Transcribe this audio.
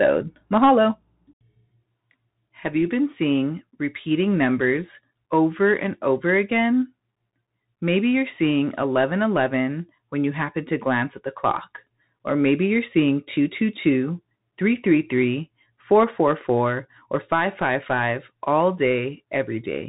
episode. Mahalo. Have you been seeing repeating numbers over and over again? Maybe you're seeing 1111 when you happen to glance at the clock, or maybe you're seeing 222, 333, 444 or 555 all day, every day.